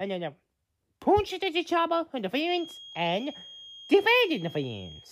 and then the uh, punching at each other, interference, and defending the interference.